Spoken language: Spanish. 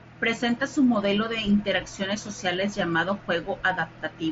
Presenta su modelo de interacciones sociales llamado 'juego adaptativo'.